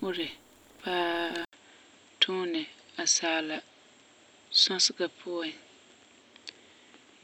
paa tuunɛ asaala sɔsega puan.